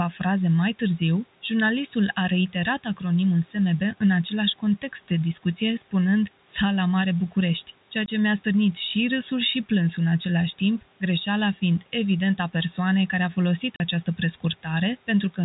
fraze mai târziu, jurnalistul a reiterat acronimul SMB în același context de discuție, spunând Sala Mare București, ceea ce mi-a stârnit și râsul și plânsul în același timp, greșeala fiind evident a persoanei care a folosit această prescurtare pentru că